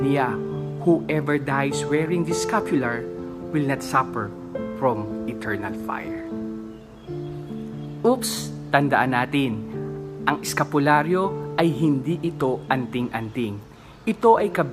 niya, Whoever dies wearing this scapular will not suffer from eternal fire. Oops, tandaan natin, ang eskapularyo ay hindi ito anting-anting. Ito ay